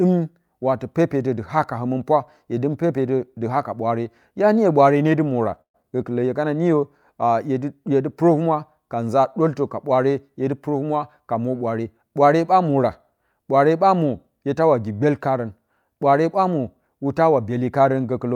ɗɨm dɨ haka həmɨn pwa hye dɨm pepetə dɨ hala ɓwaare ya niyə ɓwaare ne dɨ mora gəkɨlə hyekana niyə a hyedɨ hyedɨ purəhumwa ka nza ɗəltə ka ɓwaare hyedɨpurəhumwa ka mwo ɓwaare ɓwaare ba mora ɓwaare ɓa mwo hye tawi gi gbyel karən ɓwaare ɓa woo hyeltawa byeli karən gəkɨlə